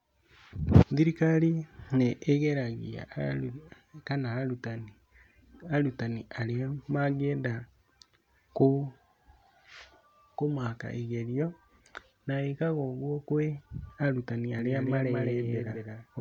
Thirikari nĩ ĩgeragia kana arutani aria mangĩenda kũmaka igerio na ĩkaga ũguo kũrĩ arutani aria mareyendera,